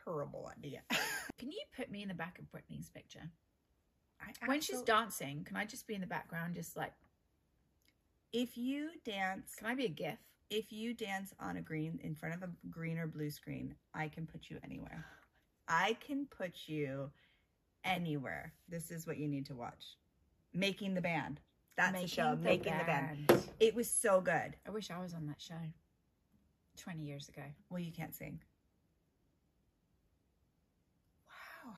terrible idea. can you put me in the back of Brittany's picture? Absolutely... when she's dancing, can I just be in the background, just like? If you dance, can I be a GIF? If you dance on a green in front of a green or blue screen, I can put you anywhere. I can put you anywhere. This is what you need to watch. Making the band. That's Making the show. The Making band. the band. It was so good. I wish I was on that show. 20 years ago. Well, you can't sing. Wow.